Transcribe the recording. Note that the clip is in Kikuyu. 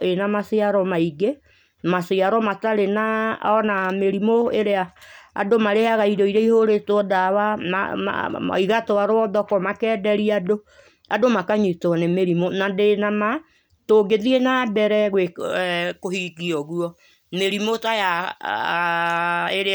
ĩna maciaro maingĩ, maciaro matarĩ ona mĩrimũ ĩrĩa andũ marĩyaga irio ĩria ĩhũrĩtwo ndawa, ĩgatwarwo thoko makĩenderio andũ makanyitwo nĩ mĩrimũ na ndĩ nama tũngĩthĩ nambere kũhingia ũguo mĩrimũ ta ĩrĩa